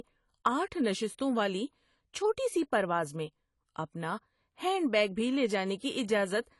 آٹھ نشستوں والی چھوٹی سی پرواز میں اپنا ہینڈ بیگ بھی لے جانے کی اجازت